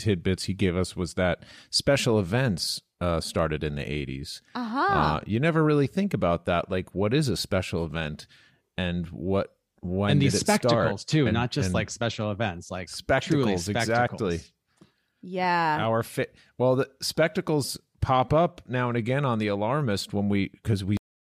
tidbits he gave us was that special events uh, started in the 80s. Uh-huh. Uh, you never really think about that. Like, what is a special event? And what when and these spectacles too, and, not just and like special events, like spectacles, spectacles. exactly. Yeah, our fit. Well, the spectacles pop up now and again on the alarmist when we because we